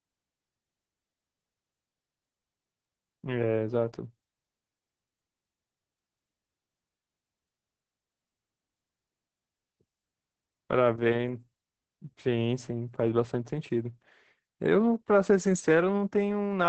É, exato. Para ver, sim, sim, faz bastante sentido. Eu, pra ser sincero, não tenho nada